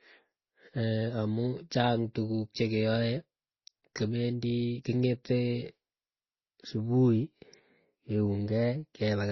amuu chang tukuk chekeae kipendii king'etee supuii keungei kepe